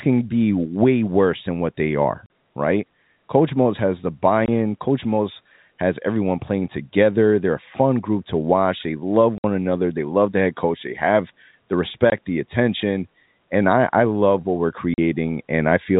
can be way worse than what they are, right? Coach Mose has the buy-in. Coach Mose has everyone playing together. They're a fun group to watch. They love one another. They love the head coach. They have the respect, the attention. And I, I love what we're creating. And I feel